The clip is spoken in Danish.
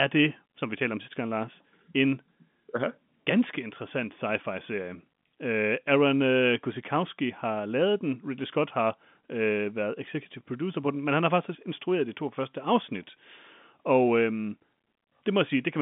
er det, som vi talte om sidste gang, Lars, en Aha. ganske interessant sci-fi-serie. Øh, Aaron øh, Kusikowski har lavet den, Ridley Scott har øh, været executive producer på den, men han har faktisk instrueret de to første afsnit. Og øh, det må jeg sige, det kan